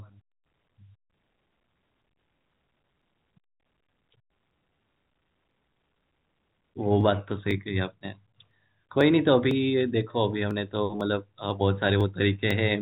हाँ, वो बात तो सही कही आपने कोई नहीं तो अभी देखो अभी हमने तो मतलब अ, बहुत सारे वो तरीके हैं